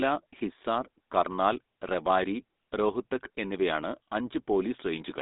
ഹിസ്സാർ, കർണാൽ, റെവാരി, റോഹ്തക് എന്നിവയാണ് അഞ്ച് പോലീസ് റേഞ്ചുകൾ.